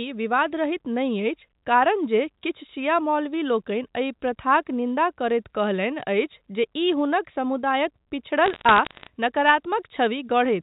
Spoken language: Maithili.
विवादरहित नहि अछि कारण जे किछु शिया मौलवी लोकनि एहि प्रथाक निन्दा करैत कहलनि अछि जे ई हुनक समुदायक पिछड़ल आ नकारात्मक छवि गढ़ैत